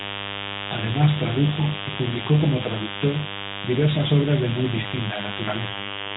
Además tradujo, y publicó como traductor, diversas obras de muy distinta naturaleza.